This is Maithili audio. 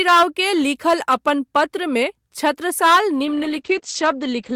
रावकेँ लिखल अपन पत्रमे छत्रसाल निम्नलिखित शब्द